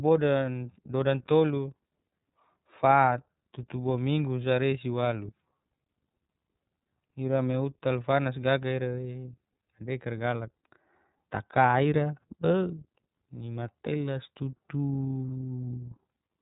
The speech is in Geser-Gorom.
bodan, dodan tolu, fat, tutu bo minggu sa resi walu, ira me utalfanas gaga irae, dekar galak taka ira eih ni matelas tutu